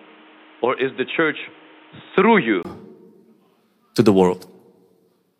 or is the church through you to the world?